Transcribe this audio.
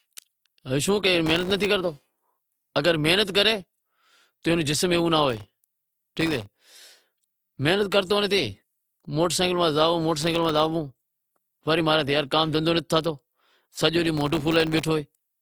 شوں کہ ای محنت نتھی کرتو، اگر محنت کرے تو اینوں جسم ایوو ناں ہوئے، ٹھیک سے محنت کرتو نتھی، موٹر سینکل ماتھے آنوڑو موٹر سینکل ماتھے زانڑو بس ایم تھی کام دہندہو نتھی تھیتو، ایویں بیٹھو